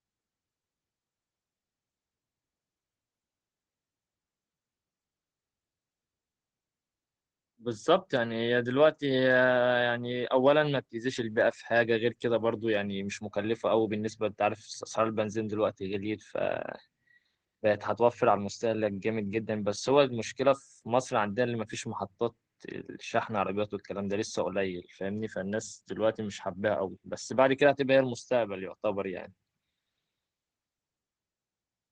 بالظبط يعني هي دلوقتي آه، يعني اولا ما بتأذيش البيئه في حاجه غير كده برضو يعني مش مكلفه قوي بالنسبه انت عارف اسعار البنزين دلوقتي غليت فبقت هتوفر على المستهلك جامد جدا بس هو المشكله في مصر عندنا اللي ما فيش محطات الشحن عربيات والكلام ده لسه قليل فاهمني فالناس دلوقتي مش حباها قوي بس بعد كده هتبقى هي المستقبل يعتبر يعني